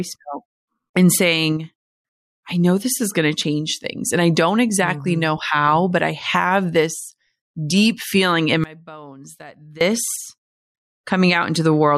voicemail and saying, I know this is going to change things. And I don't exactly mm-hmm. know how, but I have this deep feeling in my bones that this coming out into the world